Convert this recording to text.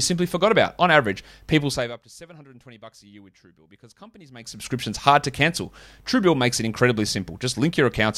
simply forgot about. On average, people save up to 720 bucks a year with Truebill because companies make subscriptions hard to cancel. Truebill makes it incredibly simple. Just link your accounts